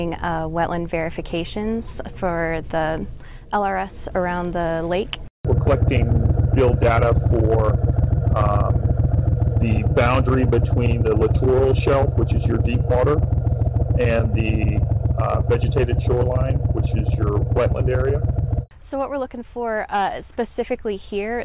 uh, wetland verifications for the LRS around the lake. We're collecting field data for um, the boundary between the littoral shelf, which is your deep water, and the uh, vegetated shoreline, which is your wetland area. So, what we're looking for uh, specifically here,